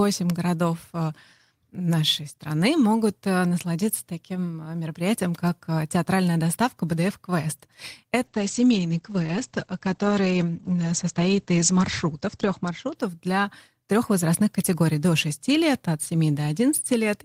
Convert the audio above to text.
восемь городов э, нашей страны могут э, насладиться таким мероприятием, как театральная доставка БДФ Квест. Это семейный квест, который состоит из маршрутов, трех маршрутов для трех возрастных категорий до 6 лет, от 7 до 11 лет